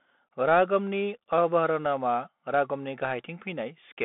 रागमनि अवरहनमा रागमनि गाहायथिं फैनाय